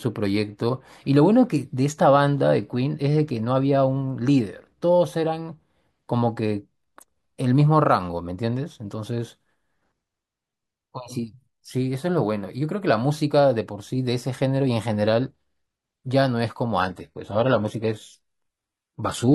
su proyecto. Y lo bueno que de esta banda de Queen es de que no había un líder. Todos eran como que el mismo rango, ¿me entiendes? Entonces Oye, Sí, sí, eso es lo bueno. Y Yo creo que la música de por sí, de ese género y en general, ya no es como antes. Pues ahora la música es